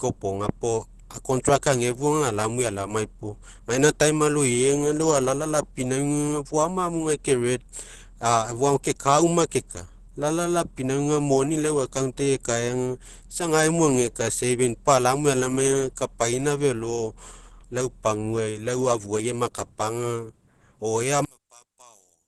koa iopoga puo, contract agefuaga alamue alamai puo gaina time aloiai alalao alapinauga, foama gae ke kauma keka. Lalao alapinauga moni iau ue account ai ekaega, isa gaemo ageka saving. Palamue alamai, kapaina felo iau paguai, iau afuai makapaga o ea mopapa o